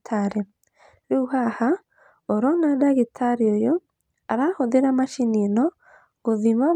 thibitarĩ. Rĩu haha ũrona ndagĩtarĩ ũyũ arahũthĩra macini ĩno, gũthima